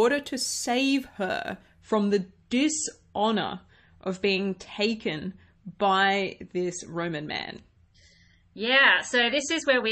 order to save her from the dishonor of being taken by this Roman man. Yeah, so this is where we